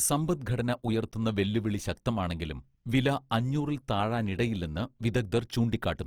സമ്പദ്ഘടന ഉയർത്തുന്ന വെല്ലുവിളി ശക്തമാണെങ്കിലും വില അഞ്ഞൂറിൽ താഴാനിടയില്ലെന്ന് വിദഗ്ധർ ചൂണ്ടിക്കാട്ടുന്നു